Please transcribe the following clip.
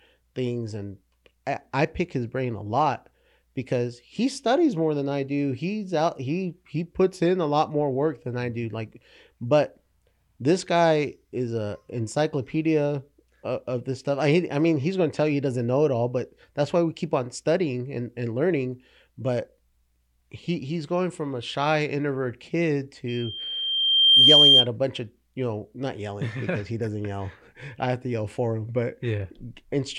things, and I, I pick his brain a lot because he studies more than I do. He's out. He he puts in a lot more work than I do. Like, but this guy is a encyclopedia of this stuff. I I mean, he's going to tell you he doesn't know it all, but that's why we keep on studying and, and learning. But he he's going from a shy introvert kid to yelling at a bunch of you know not yelling because he doesn't yell. I have to yell for him, but yeah,